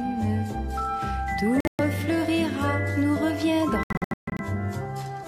tout refleurira, nous reviendrons.